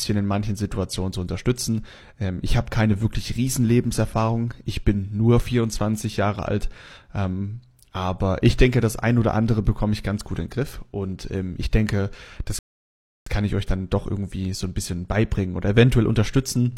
in manchen Situationen zu unterstützen. Ähm, ich habe keine wirklich riesen Lebenserfahrung. Ich bin nur 24 Jahre alt. Ähm, aber ich denke, das ein oder andere bekomme ich ganz gut in den Griff. Und ähm, ich denke, das kann ich euch dann doch irgendwie so ein bisschen beibringen oder eventuell unterstützen.